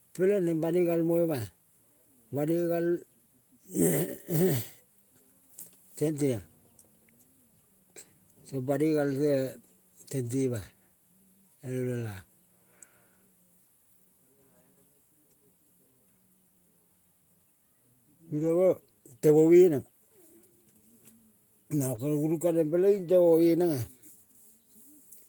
peleng neng banoi galmo oma. Banoi gal tentea, tong banoi gale tente ma-a, el mela. Biloko temo meneng namo kere gurung kaneng peleing tomo menenga.